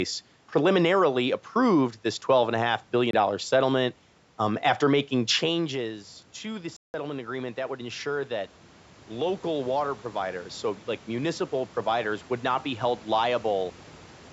preliminarily approved this $12.5 billion settlement um, after making changes to the settlement agreement that would ensure that local water providers, so like municipal providers, would not be held liable